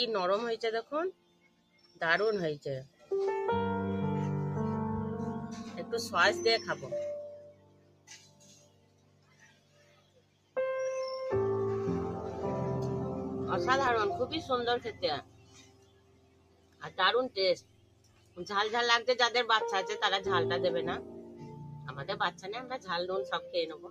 নরম হয়েছে দেখুন দারুণ হয়েছে একটু সস দিয়ে খাবো অসাধারণ খুবই সুন্দর খেতে দারুণ টেস্ট ঝাল ঝাল লাগছে যাদের বাচ্চা আছে তারা ঝালটা দেবে না আমাদের বাচ্চা নেই আমরা ঝাল নুন সব খেয়ে নেবো